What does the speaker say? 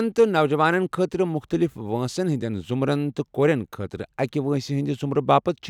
تہٕ نوجوانَن خٲطرٕ مختلف وٲنٛسن ہٕنٛدٮ۪ن ضٗمرن تہٕ کورٮ۪ن خٲطرٕ أکِہ وٲنٛسہِ ہٕنٛدِِ ضٖٗمرٕ باپت چھے٘